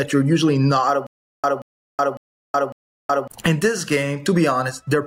that you're usually not in this game, to be honest, they're